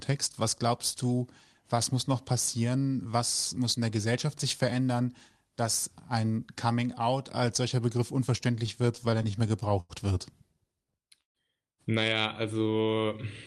Was glaubst du, was muss noch passieren? Was muss in der Gesellschaft sich verändern, dass ein Coming-out als solcher Begriff unverständlich wird, weil er nicht mehr gebraucht wird? Naja, also